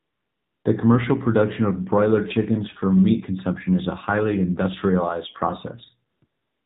The commercial production of broiler chickens for meat consumption is a highly industrialized process.